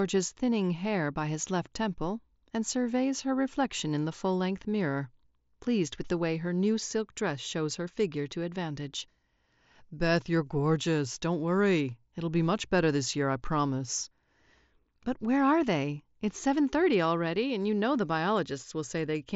George's thinning hair by his left temple, and surveys her reflection in the full length mirror, pleased with the way her new silk dress shows her figure to advantage. Beth, you're gorgeous. Don't worry. It'll be much better this year, I promise. But where are they? It's 7:30 already and you know the biologists will say they